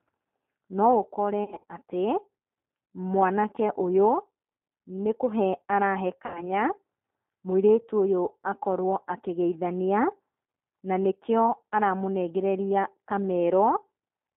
No ũkore atĩ mwanake ũyũ nĩkũhe arahe kanya mũirĩtu ũyũ akorwo akĩgeithania, na nĩkĩo aramũnengereria kamero,